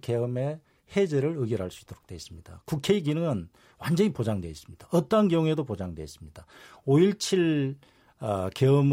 계엄의 해제를 의결할 수 있도록 되어 있습니다. 국회의 기능은 완전히 보장되어 있습니다. 어떠한 경우에도 보장되어 있습니다. 5.17 아, 계엄을